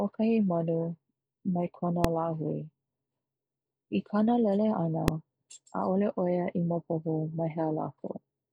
hoʻokahi manu mai kona lāhui, i kana lele ana ʻaʻole ʻo ia i maopopo mahea lākou,